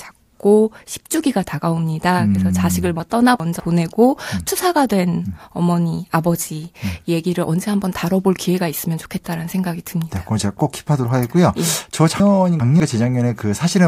작, 받고 10주기가 다가옵니다. 그래서 음. 자식을 먼저 떠나보내고 음. 투사가 된 음. 어머니, 아버지 음. 얘기를 언제 한번 다뤄볼 기회가 있으면 좋겠다는 라 생각이 듭니다. 네, 그건 제가 꼭 킵하도록 하겠고요. 예. 저 작년인가 재작년에 그 사실은